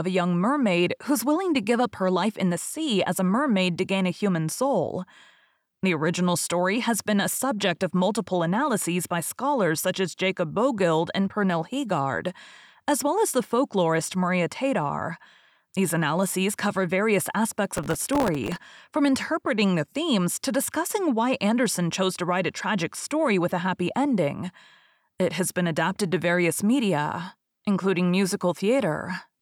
of a young mermaid who's willing to give up her life in the sea as a mermaid to gain a human soul. The original story has been a subject of multiple analyses by scholars such as Jacob Bøggild and Pernille Heegaard, as well as the folklorist Maria Tatar. These analyses cover various aspects of the story, from interpreting the themes to discussing why Andersen chose to write a tragic story with a happy ending. It has been adapted to various media, including musical theater,